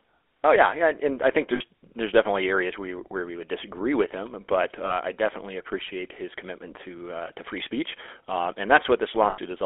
Oh yeah, yeah, and I think there's there's definitely areas we where we would disagree with him, but uh, I definitely appreciate his commitment to uh, to free speech, uh, and that's what this lawsuit is